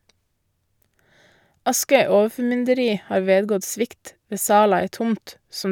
Askøy overformynderi har vedgått svikt ved sal av ei tomt som